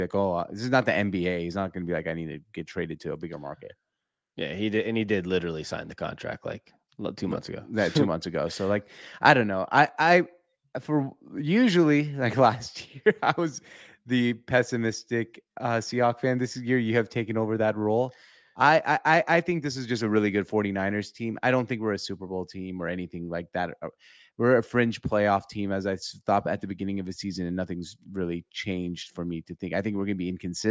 be like, "Oh, uh, this is not the NBA." He's not going to be like, "I need to get traded to a bigger market." Yeah, he did, and he did literally sign the contract like two months ago. That two months ago. So like, I don't know. I I for usually like last year, I was the pessimistic uh, Seahawk fan this year. You have taken over that role. I, I I think this is just a really good 49ers team. I don't think we're a Super Bowl team or anything like that. Uh, we're a fringe playoff team, as I thought at the beginning of the season, and nothing's really changed for me to think. I think we're going to be inconsistent.